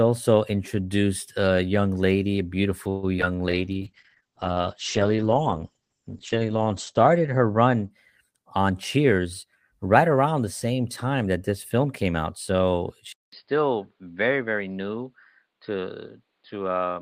also introduced a young lady, a beautiful young lady, uh, Shelley Long. Shelley Long started her run on Cheers right around the same time that this film came out. So she was still very, very new to to um,